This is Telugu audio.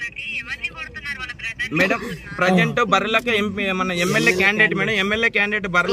మేడం ప్రజెంట్ బర్రెలక మన MLA candidate madam MLA candidate